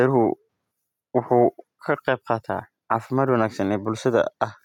beeruhu wuxuu ka qaybqaataa caafimaad wanaagsan oo bulshada ah.